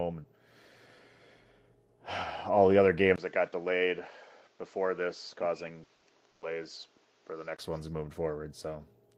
home, all the other games that got delayed before this, causing delays for the next ones moving forward. So